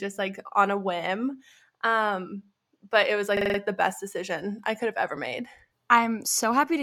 just like on a whim. Um, but it was like the best decision I could have ever made. I'm so happy to